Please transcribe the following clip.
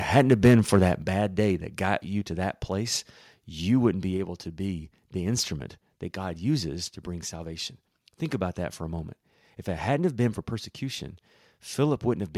hadn't have been for that bad day that got you to that place, you wouldn't be able to be the instrument that God uses to bring salvation. Think about that for a moment. If it hadn't have been for persecution, Philip wouldn't have